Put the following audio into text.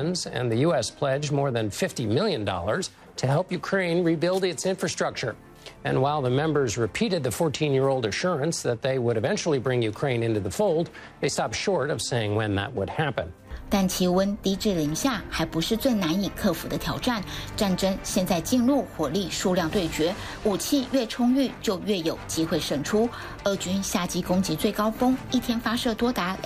and the U.S. pledged more than $50 million to help Ukraine rebuild its infrastructure. And while the members repeated the 14 year old assurance that they would eventually bring Ukraine into the fold, they stopped short of saying when that would happen. 但气温低至零下还不是最难以克服的挑战。战争现在进入火力数量对决，武器越充裕就越有机会胜出。俄军夏季攻击最高峰，一天发射多达